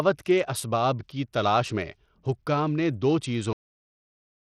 کے اسباب کی تلاش میں حکام نے دو چیزوں